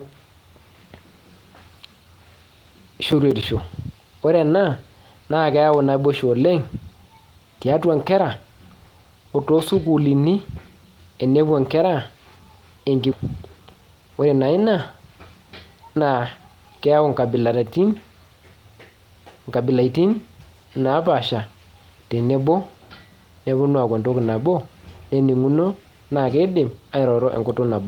shoruetisho ore ena naa keyau naboisho oleng tiatua inkeraa oo to sukulini tenepuo nkera enkiguran oree naa inaa na keyau inkabilaritin napaasha tenebo neponu aku entoki nabo neninguno naa keidim airoro enkutuk nabo.